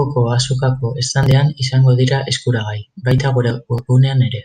Azokako standean izango dira eskuragai, baita gure webgunean ere.